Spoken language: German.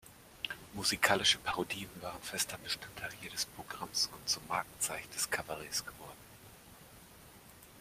Musikalische Parodien waren fester Bestandteil jedes Programms und zum Markenzeichen des Kabaretts geworden.